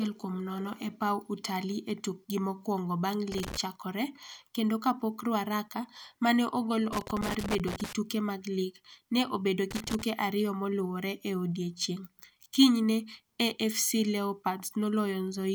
kuom nono e paw Utalii e tukgi mokwongo bang' lig chakore kendo kapok Ruaraka, ma ne ogol oko mar bedo gi tuke mag lig, ne obedo gi tuke ariyo moluwore e odiechieng' kinyne (AFC Leopards noloyo Nzoia